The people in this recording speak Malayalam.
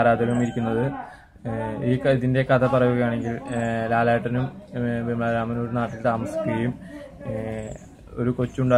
ആരാധകരും ഇരിക്കുന്നത് ഈ ഇതിൻ്റെ കഥ പറയുകയാണെങ്കിൽ ലാലേട്ടനും വിമലരാമൻ ഒരു നാട്ടിൽ താമസിക്കുകയും ഒരു കൊച്ചുണ്ടാകുകയും